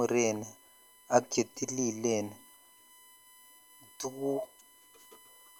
muren ak chetililen